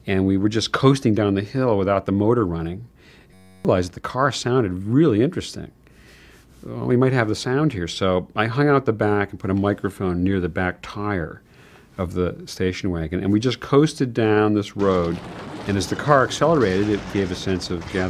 And we were just coasting down the hill without the motor running. realized that the car sounded really interesting. Well, we might have the sound here. So I hung out the back and put a microphone near the back tire of the station wagon. And we just coasted down this road and as the car accelerated, it gave a sense of gathering